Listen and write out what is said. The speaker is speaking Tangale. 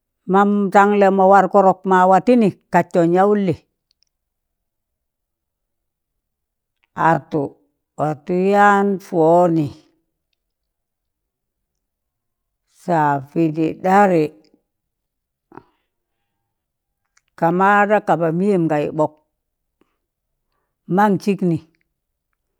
Mam tanlẹ ma war kọrọk ma watịnị, kaztọn yawụlị atụ watụ yaan pọnị sa, pịdị ɗarị ka ma da kaba miyẹm ga yịbọk man sịk nị,